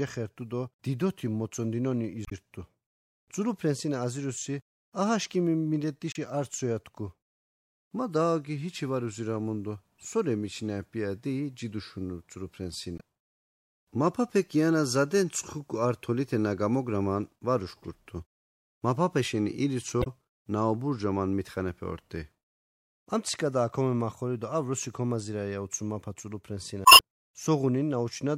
cehertudo didoti motsondinoni izirtu. Tsuru prensine azirusi ahashkimin milletişi artsoyatku. Ma daagi hiçi var üzüramundo. Sorem içine piyadi ciduşunu tsuru prensine. Mapape kiyana zaden çukuk artolite nagamograman varuşkurttu. Mapape peşini iritso naoburcaman mithanepe ortey. ამცკა და ახომე მახორი და ა რუსი კომაზირაია უცუმა ფაცულო პრენსინა სოგუნი ნაუჩნად